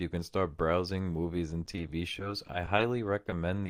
you can start browsing movies and TV shows. I highly recommend